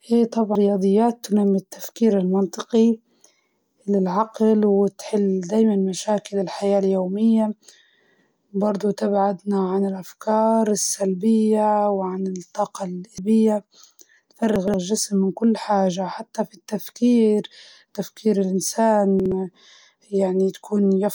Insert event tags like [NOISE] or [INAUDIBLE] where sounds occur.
الرياضيات [HESITATION] لإنها تعلمنا التفكير المنطقي و التحليل، وهذه المهارات نحتاجوها في حياتنا اليومية، مش بس أرقام بل هي طريقة لنفهم العالم من